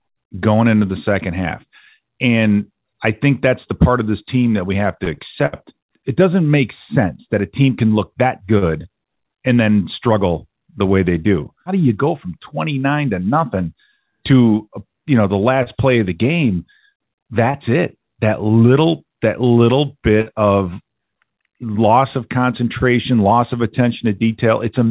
going into the second half. And I think that's the part of this team that we have to accept. It doesn't make sense that a team can look that good and then struggle the way they do. How do you go from 29 to nothing to a you know the last play of the game that's it that little that little bit of loss of concentration loss of attention to detail it's